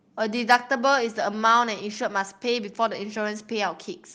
a deductible is the amount an insured must pay before the insurance payout kicks